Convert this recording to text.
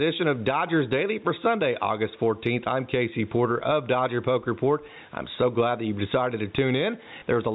edition of Dodgers Daily for Sunday, August 14th. I'm Casey Porter of Dodger Poke Report. I'm so glad that you've decided to tune in. There was a